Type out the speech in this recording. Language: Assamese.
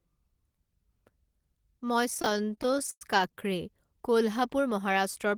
মই সন্তোষ কাকড়ে, কোলহাপুৰ, মহাৰাষ্ট্ৰৰ